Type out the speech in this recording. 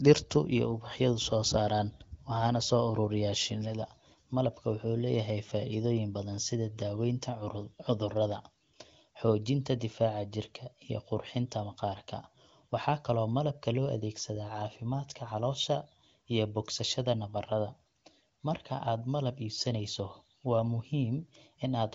dhirta iyo ubaxyadu soo saaraan, waxaana soo ururiya shinnida. Malabka wuxuu leeyahay faa’iidooyin badan sida daaweynta cudurrada, xoojinta difaaca jirka, iyo qurxinta maqaarka. Waxaa kaloo malabka loo adeegsadaa caafimaadka caloosha iyo bogsashada nabarada. Marka aad malab iibsanayso, waa muhiim in aad